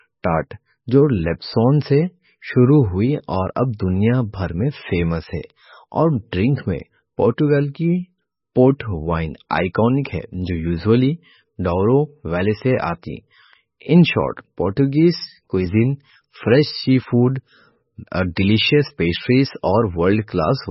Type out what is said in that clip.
ٹارٹ جو لزبن سے شروع ہوئی اور اب دنیا بھر میں فیمس۔ اور ڈرنک میں پرتگال کی پورٹ وائن آئیکونک ہے جو یوزولی ڈورو ویلی سے آتی۔ پرتگال کی کوزین، فریش سی فوڈ، ڈیلیشس پیسٹریز اور ورلڈ کلاس